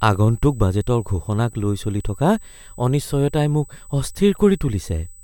আগন্তুক বাজেটৰ ঘোষণাক লৈ চলি থকা অনিশ্চয়তাই মোক অস্থিৰ কৰি তুলিছে।